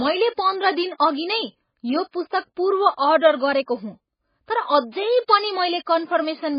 मैले पन्ध्र दिनअघि नै यो पुस्तक पूर्व अर्डर गरेको हुँ तर अझै पनि मैले कन्फर्मेसन